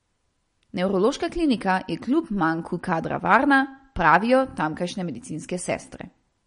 Nevrološka klinika je kljub manku kadra varna, pravijo tamkajšnje medicinske sestre.